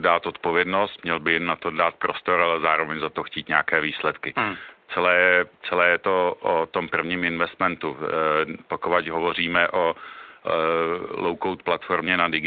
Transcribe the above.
dát odpovědnost, měl by na to dát prostor, ale zároveň za to chtít nějaké výsledky. Mm. Celé, celé je to o tom prvním investmentu. Eh, pokud hovoříme o Eh, low-code platformě na